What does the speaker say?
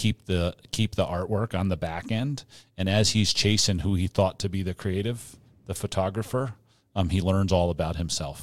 keep the keep the artwork on the back end, and as he's chasing who he thought to be the creative, the photographer, um, he learns all about himself,